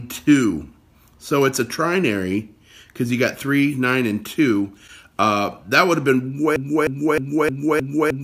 92 So it's a trinary because you got 3, 9, and 2. Uh, that would have been